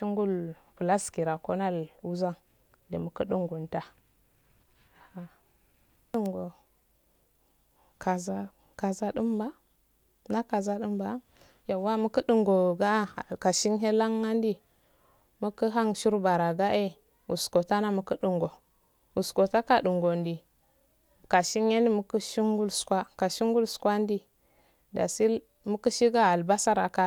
gul fras kina konal wuza de mukudun gunlda kaza kaza dimba nakaza din ba yauwa mukudungo nga adokashin he han ansi mukuhan shirba raga e usko tana mukudungo usko takadingo ndi kkashinyendi mukushingulska kashingul skwandi dashi mukisida albasar akarago